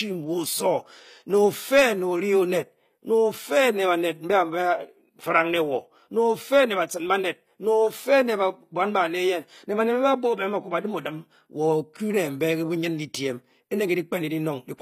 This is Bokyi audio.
mb oso. ne ofe ne ori oned ne ofe–ne baned mbe ba anyi farang ne wo. ne ofe–ne batun baned. ne ofe–ne buam bane eyen ne banned mbe ba be odim wo kyu ne mbe ke bunyindyitiem ene nke dyikpen ndi dinongh kikware